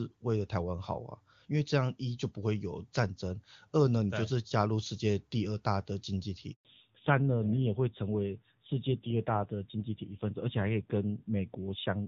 为了台湾好啊。因为这样一就不会有战争。二呢，你就是加入世界第二大的经济体。三呢，你也会成为世界第二大的经济体一份子，而且还可以跟美国相